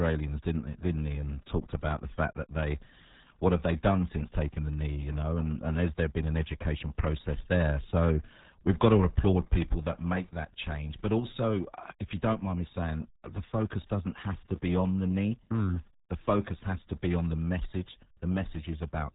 Australians, didn't didn't he? And talked about the fact that they what have they done since taking the knee, you know, and, and has there been an education process there? So we've got to applaud people that make that change. But also, if you don't mind me saying, the focus doesn't have to be on the knee. Mm. The focus has to be on the message. The message is about